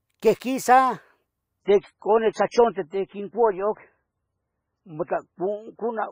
Quehquisah tiquincouyoc motlah, cu,